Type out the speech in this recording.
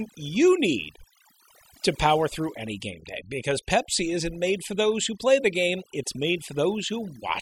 you need to power through any game day because Pepsi isn't made for those who play the game, it's made for those who watch